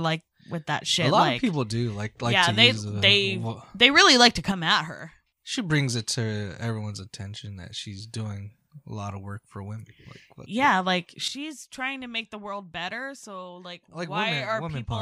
like with that shit. A lot like, of people do like like yeah. they the, uh, they well, they really like to come at her. She brings it to everyone's attention that she's doing a lot of work for women. Like, yeah, like she's trying to make the world better. So like, like why women, are women people